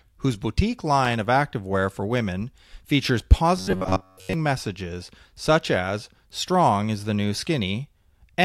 whose boutique line of activewear for women features positive, uplifting messages such as Strong is the new skinny